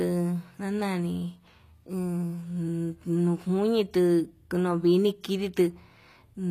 tuu ndanani en yunjunitu kunuvini kiditu,